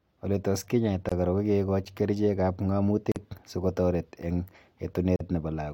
Ole tos kinyaita kora ko kekoch kerichek ab ng�mutik si kotoret eng'etunet nepo